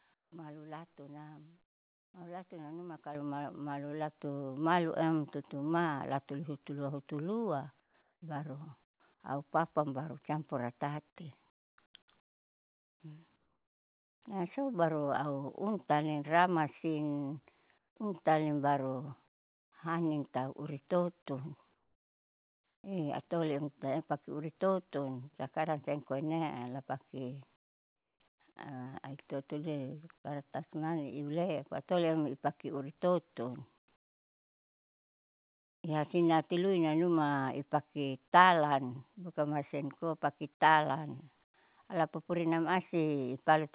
malu latunam, malu latunam numa kalo maulatu maluam tutuma latulihutulua hutulua baru aupapam baru au campura tati la su baru au untali ramasin untalin baru hanin tau uritoto, eatole am pakai uritoton sakarang siam koine'e lapake a aitotole kartas manis ihule'e patoleam ipake uritoton ihasinati luin namnuma ipake talan bukan masin koa pake talan, lapupurinam asi ipalute